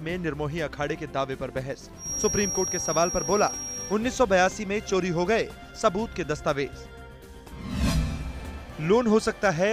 में निर्मोही अखाड़े के दावे पर बहस सुप्रीम कोर्ट के सवाल पर बोला 1982 में चोरी हो गए सबूत के दस्तावेज लोन हो सकता है